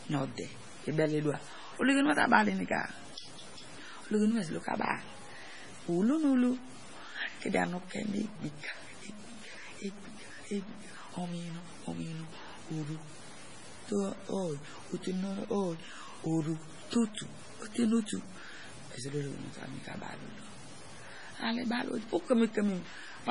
node ibele idua ologhionu na tabaaliniga? aloghi onuroa ezolo tabaal do nolo, kedio ana ukeroegbi ka, eghika, aninoo ominon iru totu oten otu ezo ologhi onuna tabaal olo awbaal obho kanen. Karo